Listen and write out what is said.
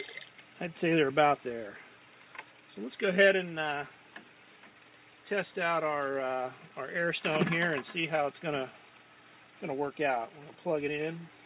I'd say they're about there. So let's go ahead and uh, test out our uh, our air stone here and see how it's going to going to work out. We're going to plug it in.